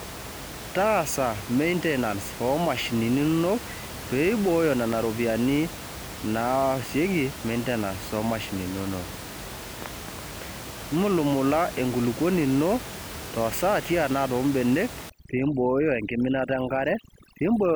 Taasa maintenance omashinini inonok, piboyo nena ropiyiani naasieki maintenance omashinini inonok. Mulumula enkulukuoni ino, tosati ena tobenek, pibooyo enkiminata enkare, pibooyo